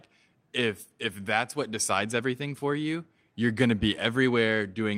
if if that's what decides everything for you, you're going to be everywhere doing